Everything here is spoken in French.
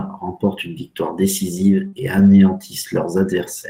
remportent une victoire décisive et anéantissent leurs adversaires.